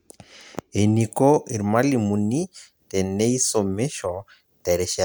Eniko irmalimuni teneisumisho terishata